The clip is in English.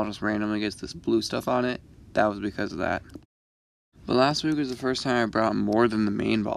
just randomly gets this blue stuff on it. That was because of that. But last week was the first time I brought more than the main